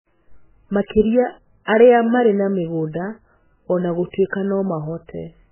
Makĩria arĩa marĩ na mĩgũnda, o na gũtuĩka no mahote